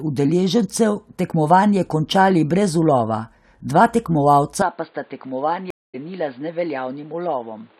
udeležencev tekmovanje končali brez ulova, dva tekmovalca pa sta tekmovanje sklenila z neveljavnim ulovom.